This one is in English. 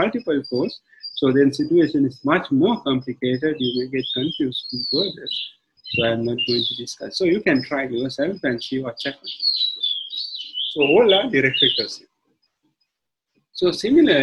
multiple calls. So then situation is much more complicated. You may get confused further. So I'm not going to discuss. So you can try yourself and see what happens. So all are direct recursive. So similarly,